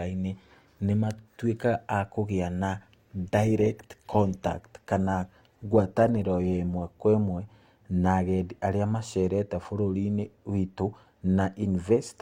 nĩmatuĩkaga a kũgĩa na dĩrect contact, kana ngwatanĩro ĩmwe kwa ĩmwe na agendi arĩa macerete bũrũri-inĩ witũ, na investors